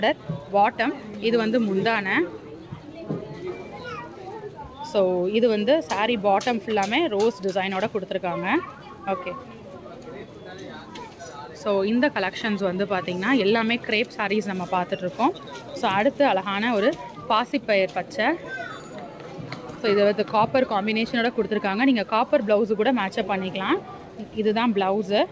border bottom இது வந்து முந்தான ஸோ இது வந்து சாரீ பாட்டம் ஃபுல்லாமே ரோஸ் டிசைனோட கொடுத்துருக்காங்க ஓகே ஸோ இந்த கலெக்ஷன்ஸ் வந்து பார்த்திங்கன்னா எல்லாமே க்ரேப் சாரீஸ் நம்ம பார்த்துட்ருக்கோம் ஸோ அடுத்து அழகான ஒரு பாசிப்பயர் பச்சை ஸோ இதை வந்து காப்பர் காம்பினேஷனோட கொடுத்துருக்காங்க நீங்கள் காப்பர் ப்ளவுஸு கூட மேட்சப் பண்ணிக்கலாம் இதுதான் ப்ளவுஸு